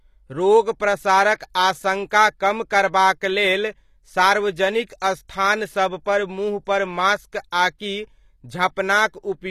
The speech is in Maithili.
रोग प्रसारक आशङ्का कम करबाक लेल सार्वजनिक स्थानसबपर मुँहपर मास्क आकि झँपनाक